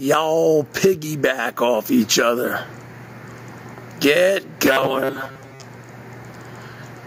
y'all piggyback off each other. Get going.